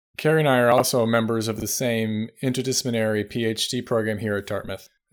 Carey and I are also members of the same interdisciplinary PhD program here at Dartmouth.